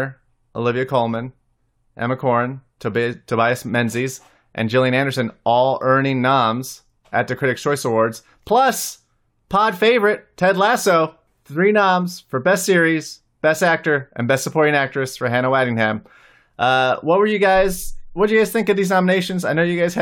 Olivia Colman, Emma Corrin, Tobias Menzies, and Gillian Anderson all earning noms at the Critics' Choice Awards, plus pod favorite Ted Lasso three noms for Best Series, Best Actor, and Best Supporting Actress for Hannah Waddingham. Uh, what were you guys? What do you guys think of these nominations? I know you guys